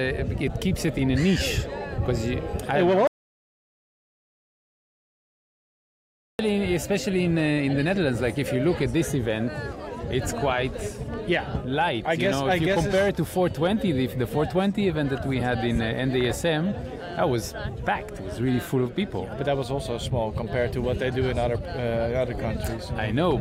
it keeps it in a niche because you, it will always especially especially in uh, in the Netherlands. Like if you look at this event, it's quite yeah light. I you guess know, if I you compare it to 420, the, the 420 event that we had in uh, NDSM, I was packed. It was really full of people. But that was also small compared to what they do in other uh, other countries. I know,